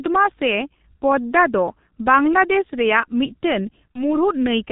ᱯᱚᱫᱽᱢᱟ ᱥᱮ ᱯᱚᱫᱽᱫᱟ ᱫᱚ ᱵᱟᱝᱞᱟᱫᱮᱥ ᱨᱮᱭᱟᱜ ᱢᱤᱫᱴᱟᱝ ᱢᱩᱬᱩᱫ ᱱᱟᱹᱭ